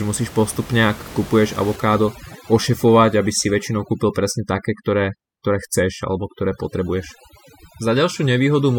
už musíš postupne, ak kupuješ avokádo, ošefovať, aby si väčšinou kúpil presne také, ktoré, ktoré chceš alebo ktoré potrebuješ. Za ďalšiu nevýhodu